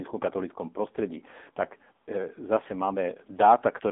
rímskokatolickom prostredí, tak E, zase máme dáta, ktoré